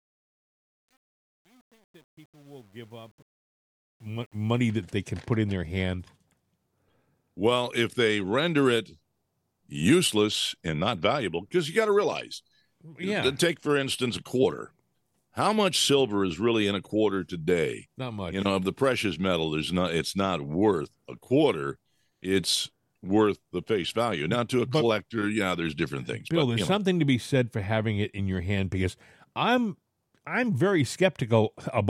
wallet? Yeah, but do you, do you think that people will give up m- money that they can put in their hand? Well, if they render it useless and not valuable, because you got to realize, yeah. Take for instance a quarter. How much silver is really in a quarter today? Not much. You know, of the precious metal, there's not. It's not worth a quarter. It's worth the face value. Now, to a but, collector, yeah, there's different things. Bill, but, there's know. something to be said for having it in your hand because I'm I'm very skeptical about